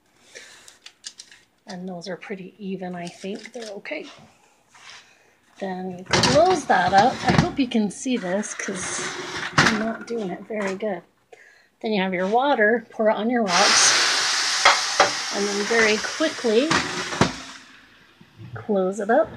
And those are pretty even, I think. They're okay. Then you close that up. I hope you can see this because I'm not doing it very good. Then you have your water, pour it on your rocks. And then very quickly close it up